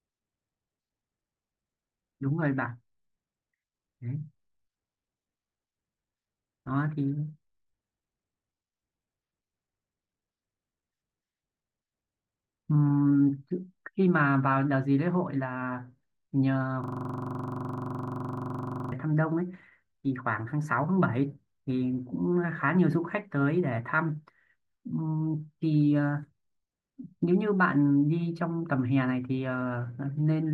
đúng rồi bạn đấy đó thì ừm, chứ- khi mà vào đợt gì lễ hội là nhờ thăm đông ấy thì khoảng tháng 6 tháng 7 thì cũng khá nhiều du khách tới để thăm Ừm, thì à, nếu như bạn đi trong tầm hè này thì à, nên